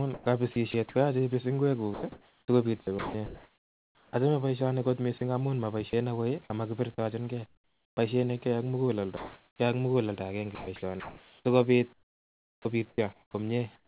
kabisisiet koyoch ibis ngwekuk sikobityo komyie. Achame boisioni amun moboisiet neui ama kibirtochingei, boisiet nekiyoe ak muguleldo, kiyoe ak muguleldo agenge boisioni sikobit kobityo komye